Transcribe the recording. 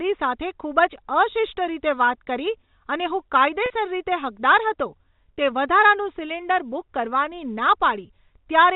સાથે ખૂબ જ અશિષ્ટ રીતે વાત કરી અને હું કાયદેસર રીતે હકદાર હતો તે વધારાનું સિલિન્ડર બુક કરવાની ના પાડી ત્યારે